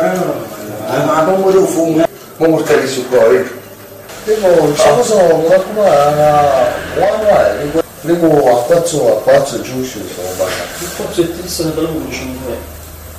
morire ah, ma non mi devo fumare ma mortare su cuore でも久子さんは500万500万그리고 아까 저 아까 저 중심 소바. 포츠 에티스는 별로 모르시는데.